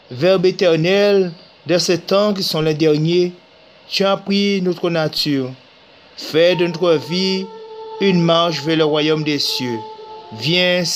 Verbe éternel, dans ces temps qui sont les derniers, tu as pris notre nature. Fais de notre vie une marche vers le royaume des cieux. Viens